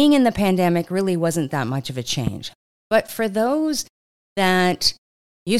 being in the pandemic really wasn't that much of a change. But for those that used